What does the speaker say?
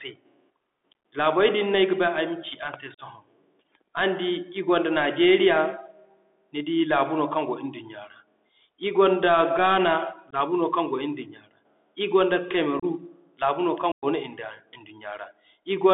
se. Laabey din no ayga ba ay ma ci araŋ se sohõ. Araŋ di, ir gonda: Najeriya, nidi laabu no kaŋ goo nduɲɲa ra, ir gonda Ghana laabu no kaŋ goo nduɲɲa ra, ir gonda Cameroon laabu no kaŋ goono nduɲɲa ra, ir